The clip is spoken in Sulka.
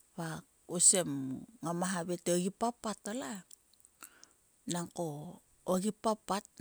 va osem ngama vnavai te o gi papat ola. Nangko o gi papat